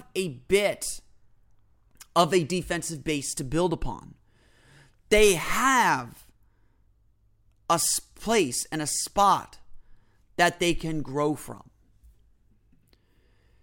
a bit of a defensive base to build upon. They have a place and a spot that they can grow from.